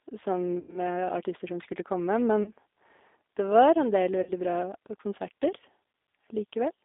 Sånn med artister som skulle komme, men det var en del veldig bra konserter likevel.